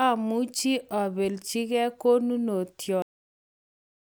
omuchi oplechi ge konunotyot